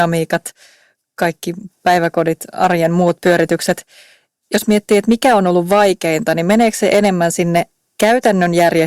dynamiikat, kaikki päiväkodit, arjen muut pyöritykset. Jos miettii, että mikä on ollut vaikeinta, niin meneekö se enemmän sinne käytännön